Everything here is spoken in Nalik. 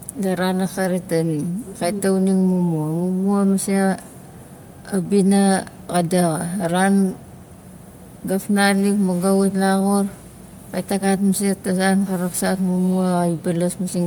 La ran akari tanin kait na uning mumua, mumua masei xari a bina xa daxa a ran ga fnalik ma ga wat laxur kait na gat masei ta zan ka raksat mumua xai balas masing